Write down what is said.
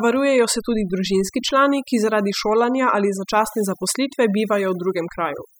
Zavarujejo se tudi družinski člani, ki zaradi šolanja ali začasne zaposlitve bivajo v drugem kraju.